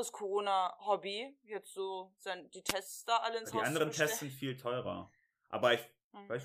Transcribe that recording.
Corona-Hobby, jetzt so die Tests da alle ins Haus Die anderen Tests sind viel teurer. Aber ich mhm. weiß